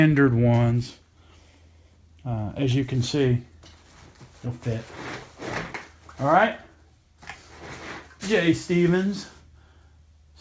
ones uh, as you can see, it will fit. All right. Jay Stevens